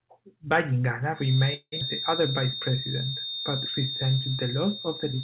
Bayingana remained as the other vice-president, but resented the loss of the leadership.